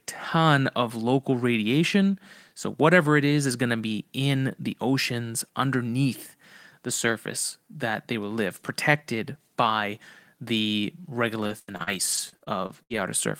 ton of local radiation, so whatever it is is going to be in the oceans underneath the surface that they will live, protected by the regolith and ice of the outer surface.